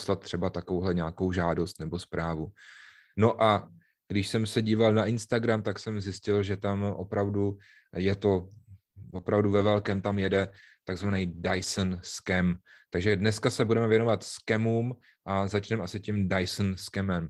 poslat třeba takovouhle nějakou žádost nebo zprávu. No a když jsem se díval na Instagram, tak jsem zjistil, že tam opravdu je to, opravdu ve velkém tam jede takzvaný Dyson scam. Takže dneska se budeme věnovat scamům a začneme asi tím Dyson scamem.